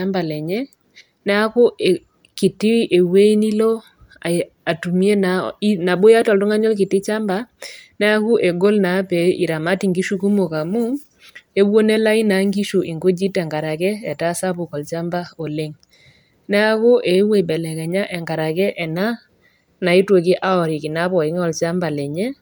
olchamba lenye neaku kiti ewueji nilo ae atumie naa nabo iyata oltung'ani olkiti chamba neaku egol naa pei iramat inkishu kumok amu ewuo nelai naa inkishu enkujit tenkarake etaa sapuk olchamba oleng neaku eewuo aibelekenya enkarake ena naetuoki aworiki naa poking'ae olchamba lenye